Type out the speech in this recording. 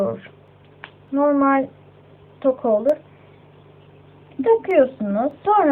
olur. Normal toka olur. Takıyorsunuz. Sonra bakın